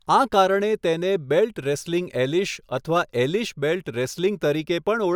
આ કારણે તેને 'બેલ્ટ રેસલિંગ એલિશ' અથવા 'એલિશ બેલ્ટ રેસલિંગ' તરીકે પણ